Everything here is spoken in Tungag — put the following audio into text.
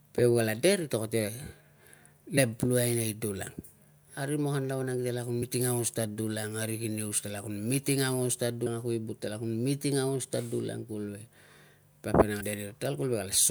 peu kala de, kitol kala leg luai nei dul ang. Ari makanlava kite la kun miting aungos ta dul ang, ari kinius kitala kun miting aungos ta dul ang a kuibut katala kun miting aungos ta dul ang kuvul ve papa nang de ni ritol kuvul ve kala